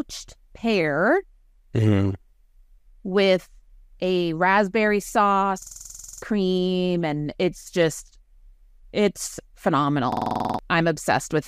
poached pear mm-hmm. with a raspberry sauce cream and it's just it's phenomenal. I'm obsessed with